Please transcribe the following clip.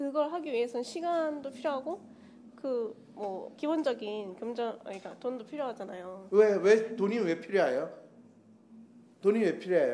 그걸 하기 위해선 시간도 필요하고 그 뭐 기본적인 금전 그러니까 돈도 필요하잖아요. 왜 왜 돈이 왜 필요해요? 돈이 왜 필요해요?